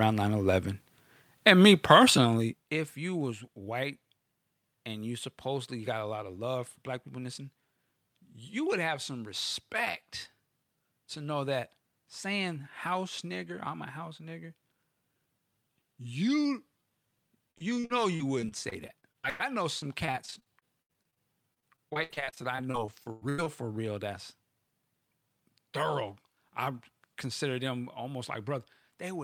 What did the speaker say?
around 9 11. And me personally, if you was white and you supposedly got a lot of love for black people, listen, you would have some respect to know that saying house nigger, I'm a house nigger, you you know you wouldn't say that. Like I know some cats, white cats that I know for real, for real, that's thorough. I'm consider them almost like brother. They would